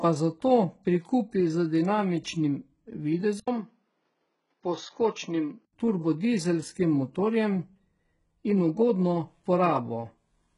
pa zato prikupi z dinamičnim videzom, poskočnim turbodizelskim motorjem in ugodno porabo.